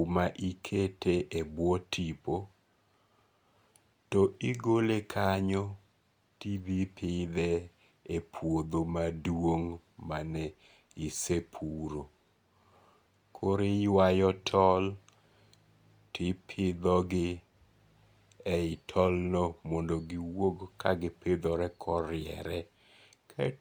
kuma ikete e bwo tipo to igole kanyo to ithipithe e pwotho maduong ' mane isepuro koro iywayo tol to ipithogi e tolno mondo eka giwuok moriere kendo